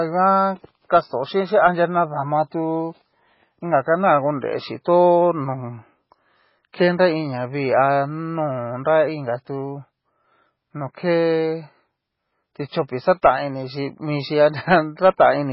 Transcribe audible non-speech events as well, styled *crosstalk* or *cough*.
nguan kasto xhinxhi anria nadama tú inka canal conrexi tó ho no ke nra iin ña vii ha, no nra inka tú no ké ti xhopi xata inixhi michi *laughs* anri xatan